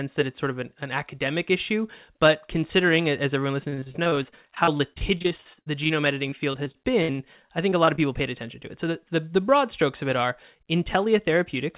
that it's sort of an, an academic issue, but considering as everyone listening to this knows how litigious the genome editing field has been, I think a lot of people paid attention to it. So the the, the broad strokes of it are Intellia Therapeutics,